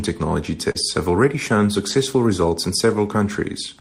technology tests have already shown successful results in several countries.